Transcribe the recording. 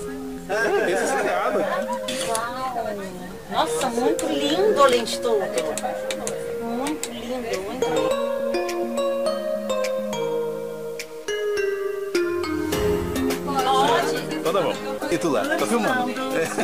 É, é Nossa, muito lindo o lente todo. Muito lindo, muito lindo. Então tá bom. E tu lá? Tá filmando?